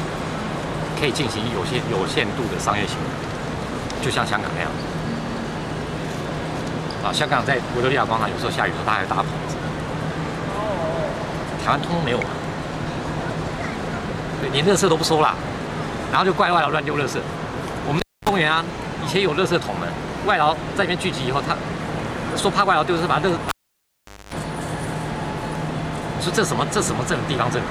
可以进行有限有限度的商业行为，就像香港那样。啊，香港在维多利亚广场有时候下雨，的时候，大棚子，台湾通通没有，对，连垃圾都不收啦，然后就怪外劳乱丢垃圾。我们公园啊，以前有垃圾桶的，外劳在那边聚集以后，他说怕外劳丢失，把乐把说这什么这什么这种地方这里？